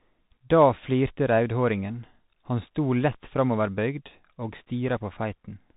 Da flirte raudhåringen ; han sto lett framoverbøygd og stira på feiten.